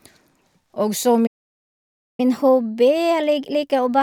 Og så min hobby, jeg lik liker å